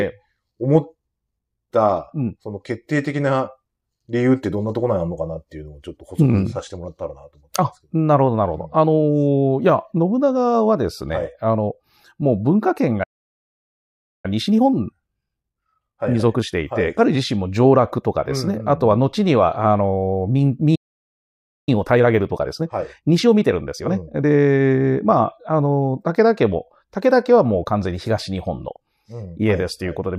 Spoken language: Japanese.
思った、ええうん、その決定的な理由ってどんなところにあるのかなっていうのをちょっと補足させてもらったらなと思ってます、うん、あ、なるほど、なるほど。あのー、いや、信長はですね、はい、あの、もう文化圏が西日本に属していて、はいはい、彼自身も上洛とかですね、あとは後には、あの、民、民を平らげるとかですね、はい、西を見てるんですよね。うん、で、まあ、あの、武田家も、武田家はもう完全に東日本の家ですということで、